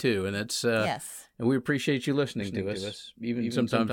too, and it's uh, yes, and we appreciate you listening to us even sometimes